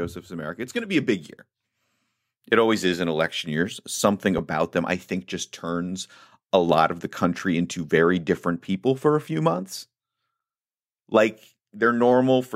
Joseph's America. It's going to be a big year. It always is in election years. Something about them, I think, just turns a lot of the country into very different people for a few months. Like, they're normal for